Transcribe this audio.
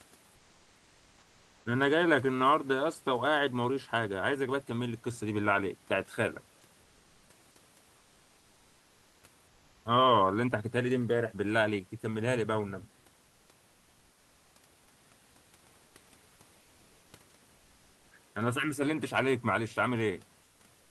انا جاي لك النهارده يا اسطى وقاعد موريش حاجه عايزك بقى تكمل لي القصه دي بالله عليك بتاعت خالك اه اللي انت حكيتها لي دي امبارح بالله عليك تكملها لي بقى والنبي انا صحيح ما سلمتش عليك معلش عامل ايه